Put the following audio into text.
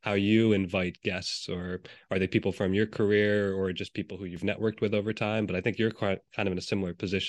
how you invite guests, or are they people from your career or just people who you've networked with over time? But I think you're quite, kind of in a similar position